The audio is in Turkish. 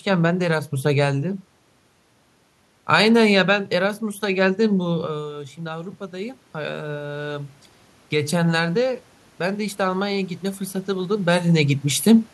ben de Erasmus'a geldim. Aynen ya ben Erasmus'ta geldim bu e, şimdi Avrupa'dayım. E, geçenlerde ben de işte Almanya'ya gitme fırsatı buldum. Berlin'e gitmiştim.